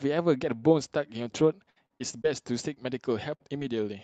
you ever get A bone stuck in your throat it's best to seek medical help immediately